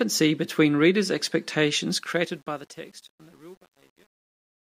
between reader’s expectations created by the text and the real behaviour should be